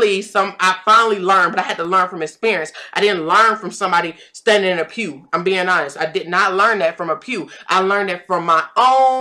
some I finally learned, but I had to learn from experience. I didn't learn from somebody standing in a pew. I'm being honest. I did not learn that from a pew. I learned it from my own